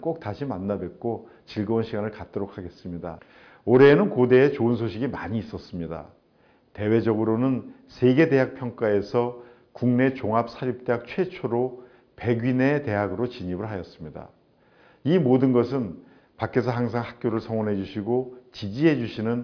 꼭 다시 만나 뵙고 즐거운 시간을 갖도록 하겠습니다. 올해에는 고대에 좋은 소식이 많이 있었습니다. 대외적으로는 세계 대학 평가에서 국내 종합사립대학 최초로 100위 내 대학으로 진입을 하였습니다. 이 모든 것은 밖에서 항상 학교를 성원해 주시고 지지해 주시는